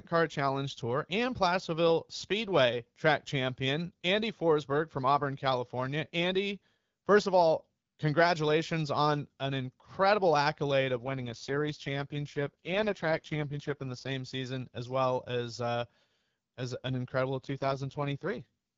Car Challenge Tour and Placerville Speedway track champion, Andy Forsberg from Auburn, California. Andy, first of all, congratulations on an incredible accolade of winning a series championship and a track championship in the same season, as well as uh, as an incredible 2023.